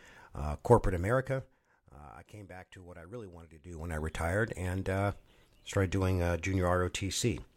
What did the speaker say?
uh, corporate America, uh, I came back to what I really wanted to do when I retired and uh, started doing uh, junior ROTC.